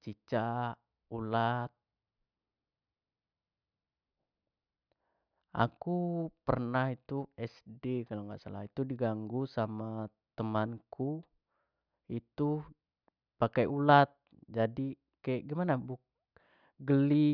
cicak, ulat aku pernah itu sd kalua dak salah itu di ganggu sama teman ku itu pakai ulat itu jadi kek gimana geli